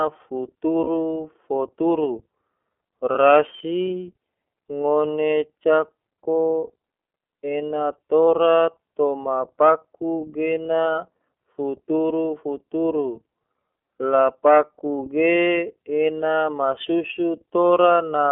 foturu-foturu rasi ngone cako ena tora toma paku gena futuru-futuru la paku ge ena masusu tora